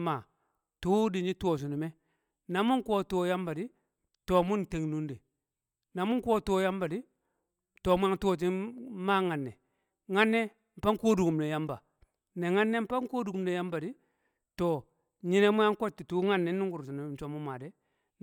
ma tuu di nyi tuwo shi num ē, Na mun kowo tuwo yamba di to,, mun teng nunde, na mun kuwo tuwo yamba di, to, mu yang tuwo shin maa nyanne; Nyanne nfang kodukum ne yamba. Na nyanne nfang kodukum ne yamba di, to, nyine mu yang kwetti tu nyanne nnungur nin so mu maa de.